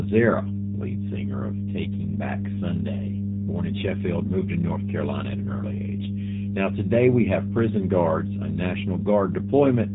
Lazzara, lead singer of Taking Back Sunday. Born in Sheffield, moved to North Carolina at an early age. Now, today we have prison guards, a National Guard deployment,